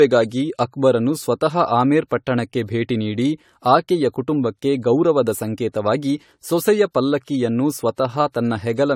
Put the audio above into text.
ಮದುವೆಗಾಗಿ ಅಕ್ಬರನು ಸ್ವತಃ ಆಮೇರ್ ಪಟ್ಟಣಕ್ಕೆ ಭೇಟಿ ನೀಡಿ, ಆಕೆಯ ಕುಟುಂಬಕ್ಕೆ ಗೌರವದ ಸಂಕೇತವಾಗಿ ಸೊಸೆಯ ಪಲ್ಲಕ್ಕಿಯನ್ನು ಸ್ವತಃ ತನ್ನ ಹೆಗಲ